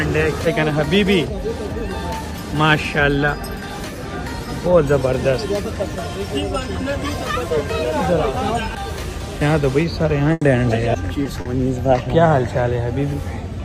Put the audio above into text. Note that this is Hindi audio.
मंडे चिकन हबीबी माशाल्लाह बहुत ज़बरदस्त यहाँ तो भाई सारे हंडे हंडे क्या हाल चाल है हबीबी